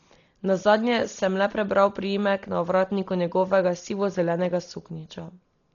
Nazadnje sem le prebral priimek na ovratniku njegovega sivozelenega suknjiča.